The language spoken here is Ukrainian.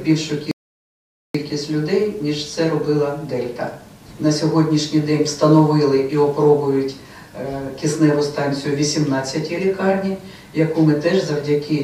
більшу кількість людей, ніж це робила Дельта. На сьогоднішній день встановили і опробують е, кисневу станцію 18 лікарні, яку ми теж завдяки